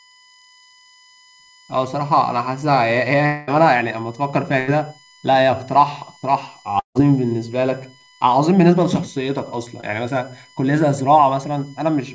اه صراحة أنا حاسسها هي هي الأمانة يعني لما تفكر فيها كده لا هي اقتراح اقتراح عظيم بالنسبة لك عظيم بالنسبة لشخصيتك أصلا يعني مثلا كلية زي زراعة مثلا أنا مش